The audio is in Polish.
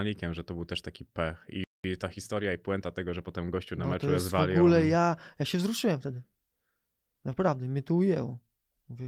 Fornalikiem, że to był też taki pech. I ta historia i puenta tego, że potem gościu na no, meczu jest zwalił. w ogóle ja, ja się wzruszyłem wtedy. Naprawdę, mnie to ujęło. Mówię,